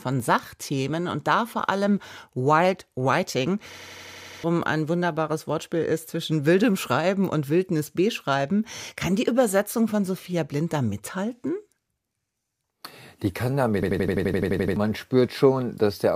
von Sachthemen und da vor allem Wild Writing, wiederum ein wunderbarer wunderbares Wortspiel ist zwischen wildem Schreiben und Wildnis B-Schreiben. Kann die Übersetzung von Sophia Blind da mithalten? Die kann da man spürt schon, dass der